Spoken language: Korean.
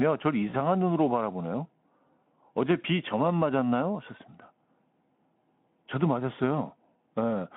절 이상한 눈으로 바라보네요. 어제 비 저만 맞았나요? 하셨습니다. 저도 맞았어요. 예. 네,